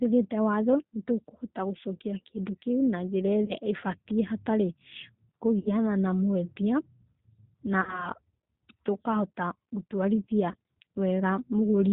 hũthĩrite watho nĩtũkũhota gũcokia kĩndũ kĩu na njĩra ĩria ĩbatie hatarĩ kũgiana na mwendia ,na tũkahota gũtwarithia wega mũgũri